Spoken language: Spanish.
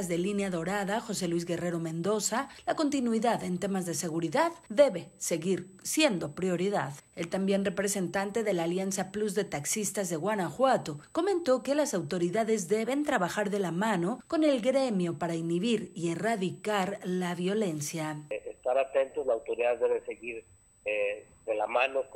de línea dorada, José Luis Guerrero Mendoza, la continuidad en temas de seguridad debe seguir siendo prioridad. El también representante de la Alianza Plus de Taxistas de Guanajuato comentó que las autoridades deben trabajar de la mano con el gremio para inhibir y erradicar la violencia. Eh, estar atentos, la autoridad debe seguir eh, de la mano